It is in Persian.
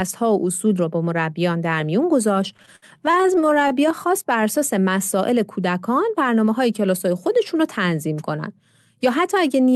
ها و اصول را با مربیان در میون گذاشت و از مربیا خواست بر اساس مسائل کودکان برنامه های کلاس های خودشون رو تنظیم کنند یا حتی اگه